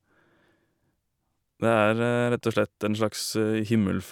Det er rett og slett en slags himmelfølelse.